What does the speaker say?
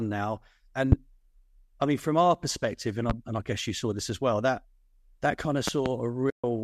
now, and I mean from our perspective, and I, and I guess you saw this as well that that kind of saw a real